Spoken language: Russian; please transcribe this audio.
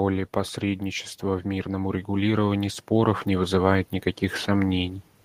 роли посредничества в мирном урегулировании споров не вызывает никаких сомнений.